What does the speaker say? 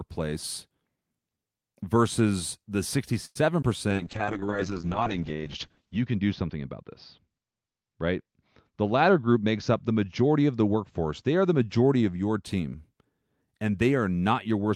workplace, versus the 67% categorized as not engaged, you can do something about this, right? The latter group makes up the majority of the workforce. They are the majority of your team, and they are not your worst